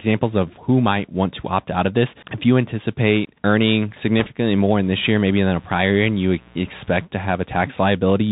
examples of who might want to opt out of this. If you anticipate earning significantly more in this year maybe than a prior year and you expect to have a tax liability,